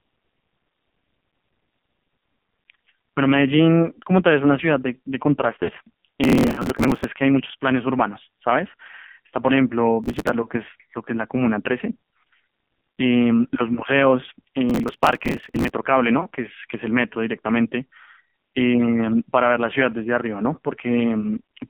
Medellín, como tal, es una ciudad de, de contrastes. Eh, lo que me gusta es que hay muchos planes urbanos, ¿sabes? Está, por ejemplo, visitar lo que es, lo que es la Comuna 13, eh, los museos, eh, los parques, el metro cable, ¿no? Que es, que es el metro directamente. eh, para ver la ciudad desde arriba, ¿no? Porque, mm,